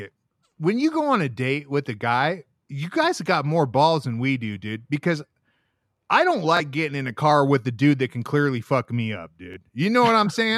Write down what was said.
at when you go on a date with a guy. You guys got more balls than we do, dude. Because I don't like getting in a car with the dude that can clearly fuck me up, dude. You know what I'm saying?